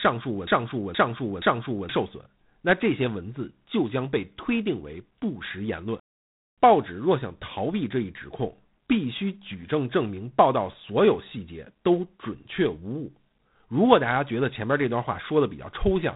上受损，那这些文字就将被推定为不实言论。报纸若想逃避这一指控，必须举证证明报道所有细节都准确无误。如果大家觉得前面这段话说的比较抽象